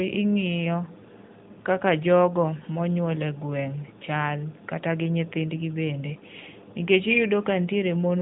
ing'iyo kaka jogo monyuol e gweng' chal, kata gi nyithindgi bende, nikech iyudo ka nitiere mon